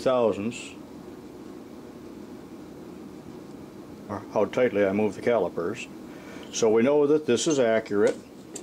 thousandths. how, how tightly I move the calipers. So we know that this is accurate.